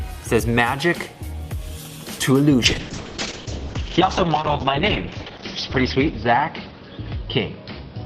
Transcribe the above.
says magic to illusion. He also modeled my name, which is pretty sweet, Zach King